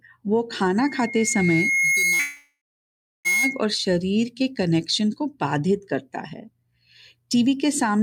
वो खाना खाते समय दिमाग और शरीर के कनेक्शन को बाधित करता है टीवी के सामने